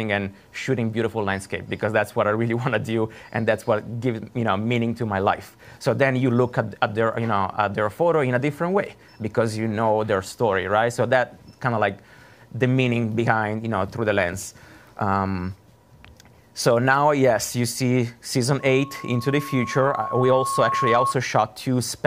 and shooting beautiful landscape because that's what I really wanna do and that's what gives, you know, meaning to my life. So then you look at, at their, you know, at their photo in a different way because you know their story, right? So that kind of like the meaning behind, you know, through the lens. Um, so now, yes, you see season eight into the future. Uh, we also actually also shot two